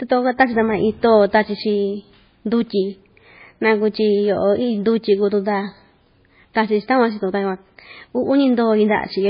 tyito‑ka ta maa iin too tachi‑chi ndutyi naku tyi yoꞌo ndutyi kuu‑tun ta kachi‑tun takuan yukuna uu uñi ndoo yɨꞌndaꞌa‑chi io‑chi